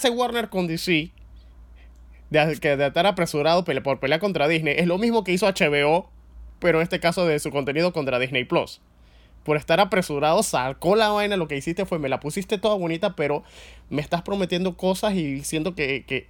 Warner con DC, de, estar apresurado por pelear contra Disney, es lo mismo que hizo HBO, pero en este caso de su contenido contra Disney Plus. Por estar apresurado, sacó la vaina, lo que hiciste fue, me la pusiste toda bonita, pero me estás prometiendo cosas y siento que,